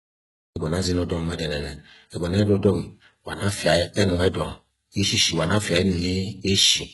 egono azan odoue nuhe denene e gono edo dogi ucane afia enung edon eshshin ulane afia enung eshi